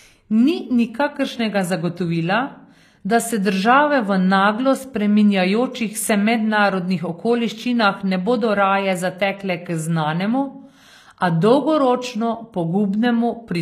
Ni nikakršnega zagotovila, da se države v naglo spreminjajočih se mednarodnih okoliščinah ne bodo raje zatekle k znanemu, a dolgoročno pogubnemu